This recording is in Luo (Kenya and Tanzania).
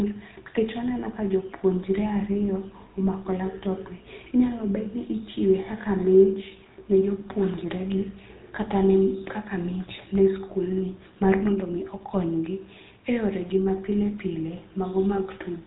nikech aneno ka jopuonje ariyo omako laptopni, inyalo bed ni ichiwe kaka mich ne jopuonjregi kaata kaka mich ne skulni mar mondo omi okonygi e yoregi mapile pile mago mag